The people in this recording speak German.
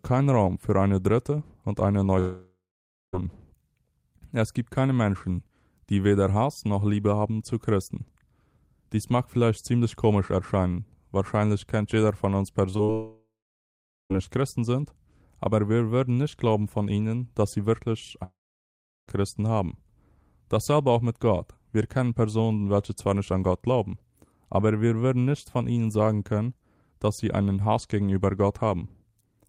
keinen Raum für eine dritte und eine neutrale Es gibt keine Menschen, die weder Hass noch Liebe haben zu Christen. Dies mag vielleicht ziemlich komisch erscheinen. Wahrscheinlich kennt jeder von uns Personen, nicht Christen sind, aber wir würden nicht glauben von ihnen, dass sie wirklich Christen haben. Dasselbe auch mit Gott. Wir kennen Personen, welche zwar nicht an Gott glauben, aber wir würden nicht von ihnen sagen können, dass sie einen Hass gegenüber Gott haben.